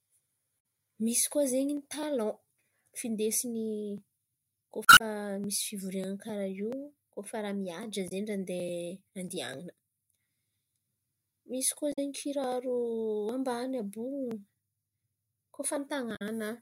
Misy koa zen̈y talon, findesin̈y kôa fa misy fivoriana karà io kôa fa ràha mihaja zen̈y ràha andian̈ana. Misy koa zen̈y kiraro amban̈y àby io kôa fa an-tanàna